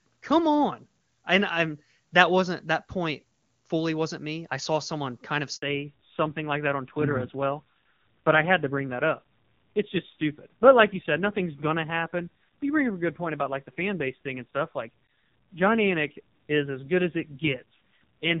Come on. And I'm that wasn't that point fully wasn't me. I saw someone kind of say something like that on Twitter mm-hmm. as well but I had to bring that up. It's just stupid. But like you said, nothing's gonna happen. But you bring up a good point about like the fan base thing and stuff. Like Jon Anik is as good as it gets. And